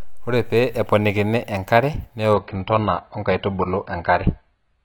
ore pee eponikini enkare neok intona oo nkaitubu enkare